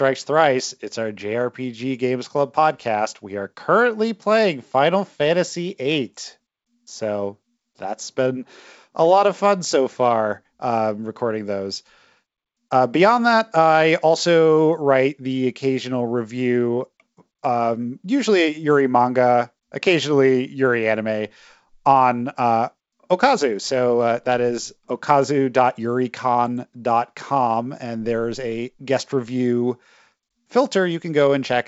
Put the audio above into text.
Strikes Thrice, it's our JRPG Games Club podcast. We are currently playing Final Fantasy VIII. So that's been a lot of fun so far um, recording those. Uh, beyond that, I also write the occasional review, um, usually Yuri manga, occasionally Yuri anime on uh, Okazu. So uh, that is okazu.yuricon.com. And there's a guest review filter. You can go and check